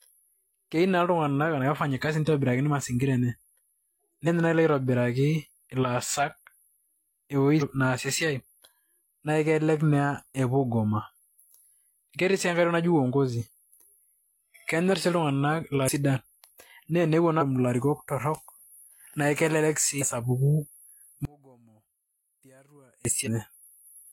keyieu naa wafanyikazi nitobirakini mazingira enye. teniany naa ilo aitobiraki ilaasak ewueji naasie esiai naa kelelek naa epuo aigoma, neetai sii uongozi kenyorr sii iltung'anak ilarikok sidan naa tenepuo sii aatum ilarikok torrok naa kelelek sii esapuku mgomo tiatua esiai enye.